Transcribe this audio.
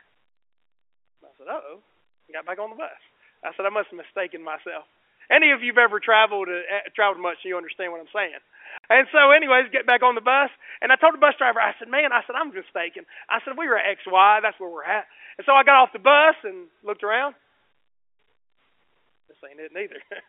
And I said, oh, got back on the bus. I said, I must have mistaken myself. Any of you've ever traveled uh, eh, traveled much, you understand what I'm saying. And so, anyways, get back on the bus, and I told the bus driver, I said, "Man, I said I'm mistaken. I said we were at X Y. That's where we're at." And so I got off the bus and looked around. This ain't it neither.